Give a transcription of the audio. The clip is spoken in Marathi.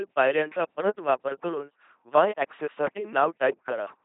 पायऱ्यांचा परत वापर करून वाय ॲक्सेससाठी नाव टाइप करा.